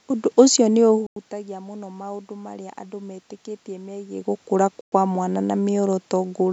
Ũndũ ũcio nĩ ũhutagia mũno maũndũ marĩa andũ metĩkĩtie megiĩ gũkũra kwa mwana na mĩoroto ngũrani